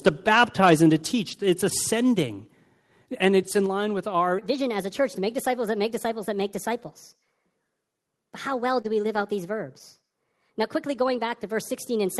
to baptize, and to teach. It's ascending. And it's in line with our vision as a church to make disciples that make disciples that make disciples. But how well do we live out these verbs? Now, quickly going back to verse 16 and 17,